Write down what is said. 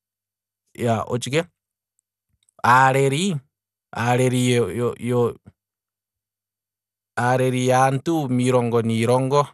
iyaa, otshike aaleli. aaleli yo- yo- yo aaleli yaantu miilongo niilongo